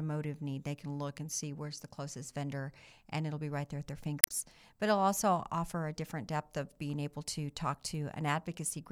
automotive need, they can look and see where's the closest vendor, and it'll be right there at their fingertips. But it'll also offer a different depth of being able to talk to an advocacy